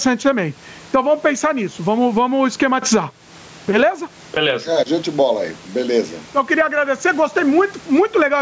também. Então vamos pensar nisso, vamos, vamos esquematizar. Beleza? Beleza. É, gente bola aí, beleza. Então eu queria agradecer, gostei muito, muito legal